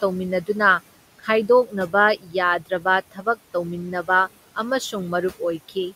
ꯇꯧꯃꯤꯟꯅꯗꯨꯅ ꯈꯥꯏꯗꯣꯛꯅꯕ ꯌꯥꯗ꯭ꯔꯕ ꯊꯕꯛ ꯇꯧꯃꯤꯟꯅꯕ ꯑꯃꯁꯨꯡ ꯃꯔꯨꯞ ꯑꯣꯏꯈꯤ꯫